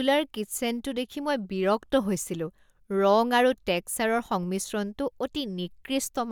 কিচ্চেনটো দেখি মই বিৰক্ত হৈছিলো। ৰং আৰু টেক্সচাৰৰ সংমিশ্ৰণটো অতি নিকৃষ্ট